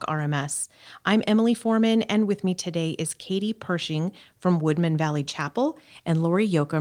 RMS. I'm Emily Foreman, and with me today is Catie Pershing from Woodmen Valley Chapel and Lori Yokum